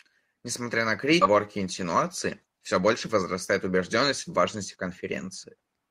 Несмотря на критику, оговорки и инсинуации, все больше возрастает убежденность в важности Конференции.